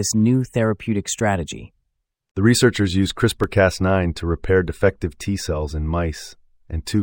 this new therapeutic strategy? The researchers used CRISPR Cas9 to repair defective T cells in mice and two